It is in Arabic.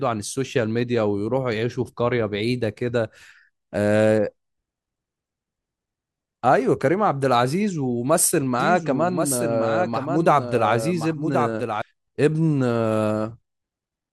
عن السوشيال ميديا ويروحوا يعيشوا في قرية بعيدة كده آه أيوة كريم عبد العزيز ومثل معاه كمان آه محمود عبد العزيز ابن ابن آه